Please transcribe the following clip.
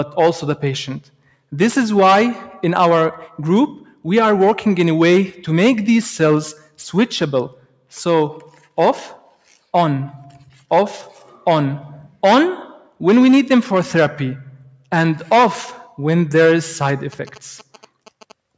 but also the patient. This is why in our group we are working in a way to make these cells switchable. So off, on, off, on, on when we need them for therapy, and off when there is side effects.